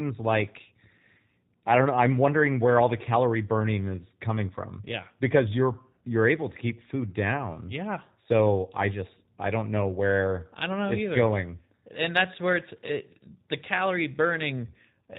like. I don't know. I'm wondering where all the calorie burning is coming from. Yeah. Because you're you're able to keep food down. Yeah. So I just I don't know where I don't know it's either. going and that's where it's it, the calorie burning.